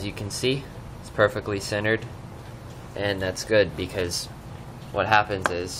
you can see, it's perfectly centered. And that's good because what happens is